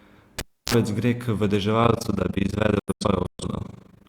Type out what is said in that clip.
Žabec gre k vedeževalcu, da bi izvedel svojo usodo.